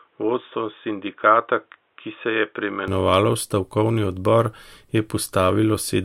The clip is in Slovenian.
Vodstvo sindikata, ki se je preimenovalo v stavkovni odbor, je postavilo